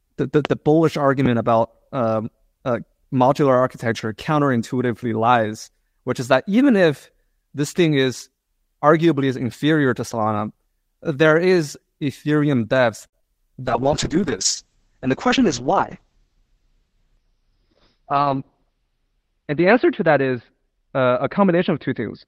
the, the, the bullish argument about um, uh, modular architecture counterintuitively lies, which is that even if this thing is arguably is inferior to Solana, there is Ethereum devs that want to do this, and the question is why. Um, and the answer to that is uh, a combination of two things.